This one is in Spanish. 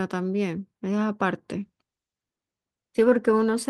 también, es aparte. Sí, porque uno se